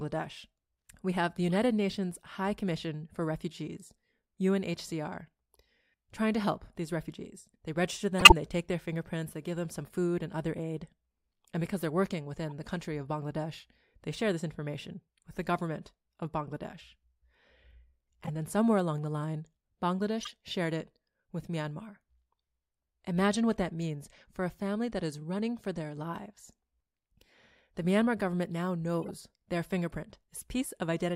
Bangladesh, we have the United Nations High Commission for Refugees, UNHCR, trying to help these refugees. They register them, they take their fingerprints, they give them some food and other aid. And because they're working within the country of Bangladesh, they share this information with the government of Bangladesh. And then somewhere along the line, Bangladesh shared it with Myanmar. Imagine what that means for a family that is running for their lives. The Myanmar government now knows their fingerprint, this piece of identity